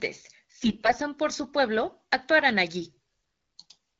si pasan por su pueblo actuaran allí.